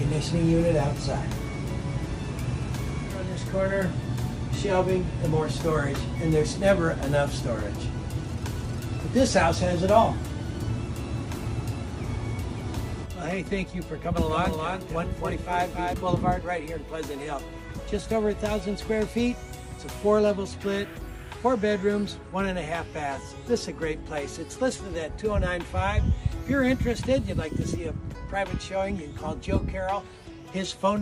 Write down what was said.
conditioning unit outside. On this corner, shelving and more storage, and there's never enough storage. But this house has it all. Well, hey, thank you for coming along to 145 Beech Boulevard right here in Pleasant Hill. Just over a thousand square feet. It's a four level split, four bedrooms, one and a half baths. This is a great place. It's listed at 2095 you're interested, you'd like to see a private showing, you can call Joe Carroll. His phone